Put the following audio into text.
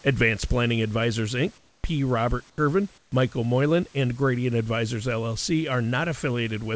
Advanced Planning Advisors, Inc., P. Robert Curvin, Michael Moylan, and Gradient Advisors LLC are not affiliated with